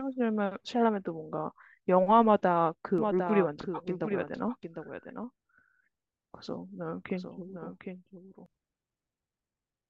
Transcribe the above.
티모시 샬라메- 샬라메도 뭔가 영화마다 그 얼굴이 완전 바뀐다고 해야 되나? 그래서, 네, 개인적으로.